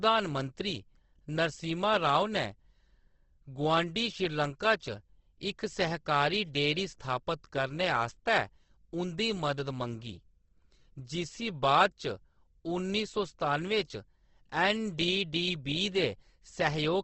प्रधान मंत्री नरसिम्हा राव ने गुआंढी श्रीलंका च इक सहकारी डेअरी स्थापत करने आस्तै उंʼदी मदद मंगी, जिसी बाद इच उन्नी सौ सतानुएं च एन.डी.डी.बी. दे सैहयोग